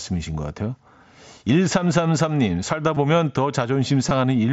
말씀이신 것 같아요. 1333님, 살다 보면 더 자존심 상하는 일